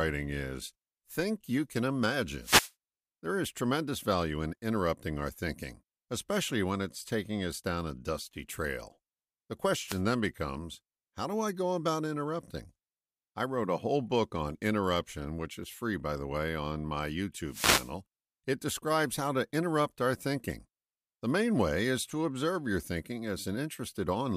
writing is Think You Can Imagine. There is tremendous value in interrupting our thinking, especially when it's taking us down a dusty trail. The question then becomes how do I go about interrupting? I wrote a whole book on interruption, which is free, by the way, on my YouTube channel. It describes how to interrupt our thinking. The main way is to observe your thinking as an interested